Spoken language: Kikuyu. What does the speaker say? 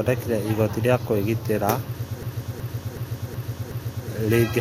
ĩgotĩ rĩa kwĩgĩtĩra rĩngĩhota